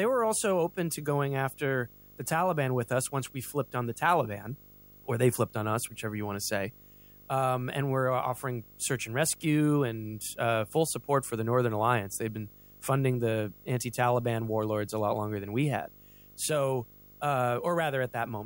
they were also open to going after the Taliban with us once we flipped on the Taliban, or they flipped on us, whichever you want to say. Um, and we're offering search and rescue and uh, full support for the Northern Alliance. They've been funding the anti-Taliban warlords a lot longer than we had. So, uh, or rather, at that moment.